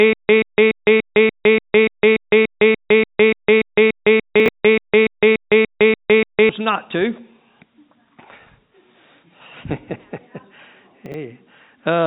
chose not to.